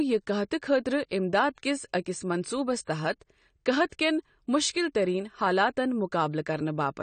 یہِ قحطہٕ خٲطرٕ اِمداد کِس أکِس منٛصوٗبس تحت قحط کیٚن مُشکِل تٔریٖن حالاتن مُقابلہ کرنہٕ باپت